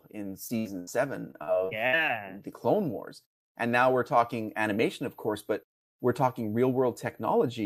in season seven of yeah. the Clone Wars. And now we're talking animation, of course, but we're talking real world technology